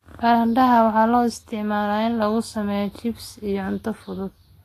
Baradhada waxaa loo isticmaalaa in lagu sameeyo chips iyo cunto fudud.